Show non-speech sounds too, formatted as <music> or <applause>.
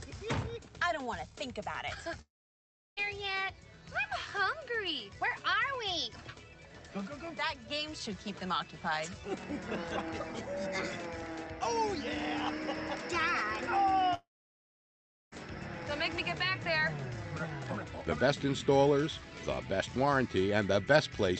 <laughs> I don't want to think about it. there yet? I'm hungry. Where are we? Go, go, go. That game should keep them occupied. <laughs> oh, yeah! Dad! Oh, Don't make me get back there. The best installers, the best warranty, and the best place